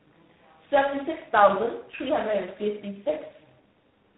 seventy six thousand three hundred and fifty six